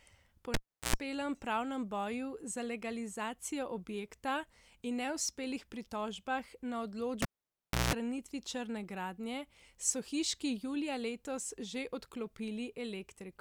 Po neuspelem pravnem boju za legalizacijo objekta in neuspelih pritožbah na odločbo odstranitvi črne gradnje, so hiški julija letos že odklopili elektriko.